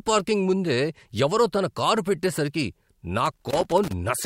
parking ముందే ఎవరో తన కారు పెట్టేసరికి నా కోపం